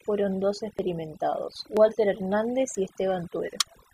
fueron dos experimentados: Walter Hernández y Esteban Tuero.